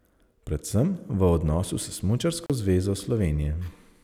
Predvsem v odnosu s Smučarsko zvezo Slovenije.